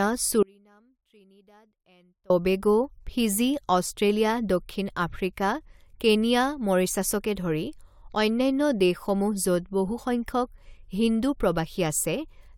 Tobago, Fiji, Australia, দক্ষিণ Africa, Kenya, মৰিচাছকে ধৰি অন্যান্য দেশসমূহ য'ত বহুসংখ্যক হিন্দু প্ৰৱাসী আছে